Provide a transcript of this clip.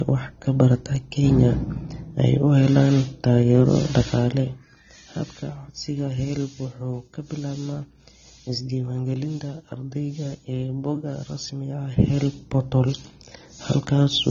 wax ka barata Kenya ay u helaan taageero dhaqaale. Habka codsiga HELB wuxuu ka bilaabmaa isdiiwaangelinta ardayga ee bogga rasmiga ah ee HELB portal, halkaasoo